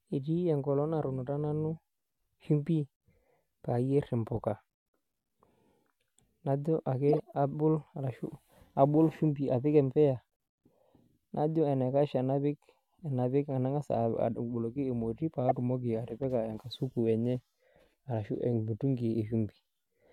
etii enkolong natunuta nanu shimbi payierr impuka najo ake abol arashu abol shumbi apik empuya najo enaikash enapik anang'as adoboloki emoti paatumoki atipika enkasuku enye arashu emutungi eshumbi